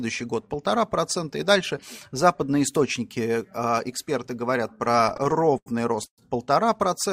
год 1,5% и дальше Западные источники, а, эксперты говорят про ровный рост 1,5%,